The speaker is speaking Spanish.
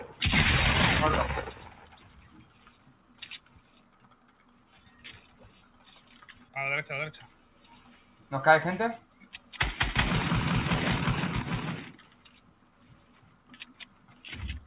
¿Nos cae gente?